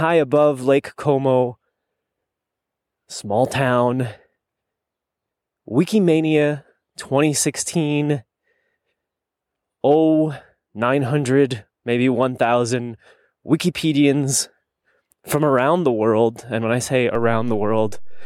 high above Lake Como, small town, Wikimania 2016, oh, 900, maybe 1,000 Wikipedians from around the world. And when I say around the world,